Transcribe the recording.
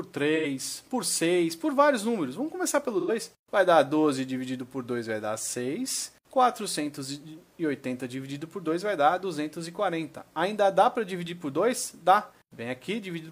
3, por 6, por vários números. Vamos começar pelo 2. Vai dar 12 dividido por 2 vai dar 6. 480 dividido por 2 vai dar 240. Ainda dá para dividir por 2? Dá. Vem aqui, dividido